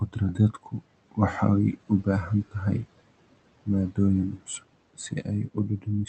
khudradeedku waxay u baahan tahay maaddooyin cusub si ay u dhadhamiso.